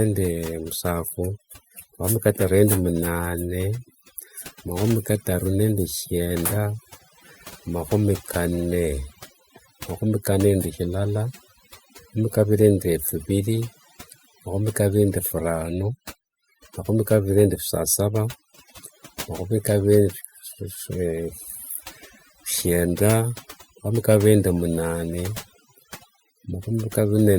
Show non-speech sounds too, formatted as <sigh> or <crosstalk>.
nde musaphu, <noise> makhumi kataru nde munane <noise> makhumi kataru nde shienda <noise> makhumi kanne nde shilala, makhumi kaviri nde phiviri makhumi kaviri nde phirano makhumi kaviri nde phisasava makhumi kaviri <hesitation> shienda, makhumi kaviri nde munane makhumi kaviri